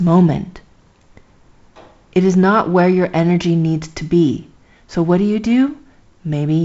moment. It is not where your energy needs to be. So, what do you do? Maybe you